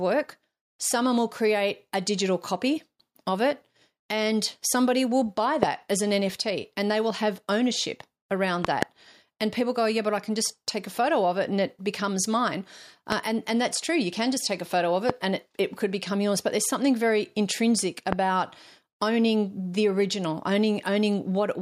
work. Someone will create a digital copy of it and somebody will buy that as an NFT and they will have ownership around that. And people go, yeah, but I can just take a photo of it and it becomes mine. Uh, and, and that's true. You can just take a photo of it and it, it could become yours. But there's something very intrinsic about owning the original, owning, owning what it